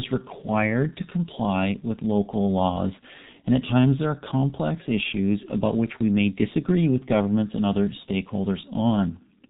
is required to comply with local laws. And at times there are complex issues about which we may disagree with governments and other stakeholders on.